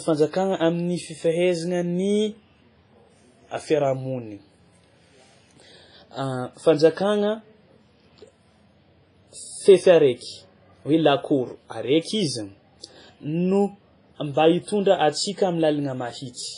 fanjakagna amin'ny fifehezagna ny a fiarahamonina: fanjakagna fefy araiky hoe lakoro araiky izy zany no mba hitondra antsika amin'ny làlagna mahitsy